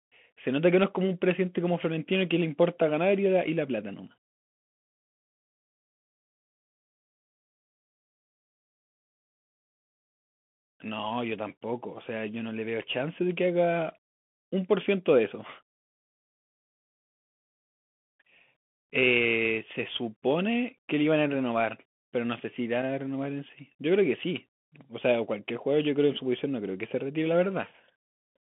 Se nota que no es como un presidente como Florentino que le importa ganar y la, y la plata nomás. No, yo tampoco. O sea, yo no le veo chance de que haga un por ciento de eso. Eh, se supone que le iban a renovar, pero no sé si irán a renovar en sí. Yo creo que sí. O sea, cualquier jugador, yo creo en su posición, no creo que se retire, la verdad.